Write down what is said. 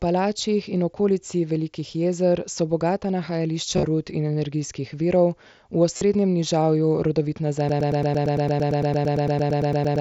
Apalačih in okolici Velikih jezer so bogata nahajališča rud in energijskih virov, v Osrednjem nižavju rodovitna zemlja gozdovi